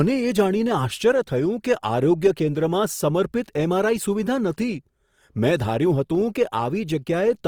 એ જાણીને આશ્ચર્ય થયું કે આરોગ્ય કેન્દ્રમાં સમર્પિત એમ.આર.આઈ. સુવિધા નથી. મેં ધાર્યું હતું કે આવી જગ્યાએ